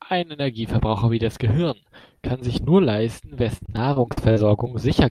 Einen Energieverbraucher wie das Gehirn kann sich nur leisten, wessen Nahrungsversorgung